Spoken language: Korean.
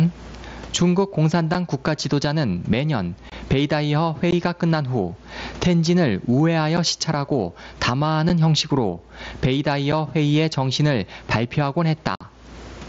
중국 공산당 국가 지도자는 매년 베이다이허 회의가 끝난 후 텐진을 우회하여 시찰하고 담화하는 형식으로 베이다이어 회의의 정신을 발표하곤 했다.